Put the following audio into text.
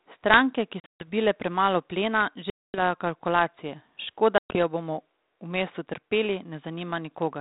Stranke, ki so dobile premalo plena, delajo kalkulacije, škoda, ki jo bomo vmes utrpeli, ne zanima nikogar.